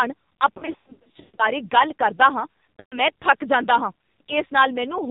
ਆਪਣੇ ਸੰਘਰਸ਼ਾਂ ਬਾਰੇ ਗੱਲ ਕਰਦਾ ਹਾਂ ਮੈਂ ਥੱਕ ਜਾਂਦਾ ਹਾਂ। ਇਸ ਨਾਲ ਮੈਨੂੰ